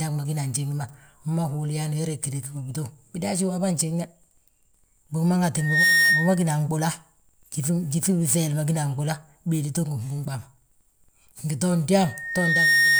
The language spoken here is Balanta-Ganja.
ma gina a njiŋni bima buulu yaani we régiregi bà bitów bidaaju, waabo a njiŋne. Bigi ma ŋatini a nɓula, gyíŧi giŧeeli ma nga a nɓula, béede to ngi ŋbúŋn bàa ma, ngi ta udaŋ, ta undaŋ ma gina